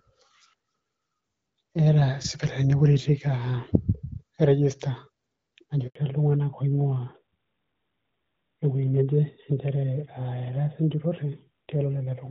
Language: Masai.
eeta isipitalini kutitik register najurie iltung'anak oing'uaa ewweei neje, nchere etaasa ejurore tiatua lelo